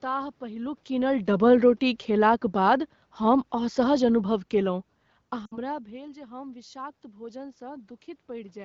पहिलुक कीनल डबलरोटी खयलाक बाद हम असहज अनुभव कयलहुँ आ हमरा भेल जे हम विषाक्त भोजनसँ दुखित पड़ि जायब।